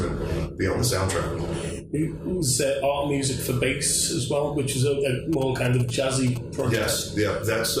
basement be on the soundtrack who set art music for bass as well, which is a, a more kind of jazzy project. Yes, yeah, that's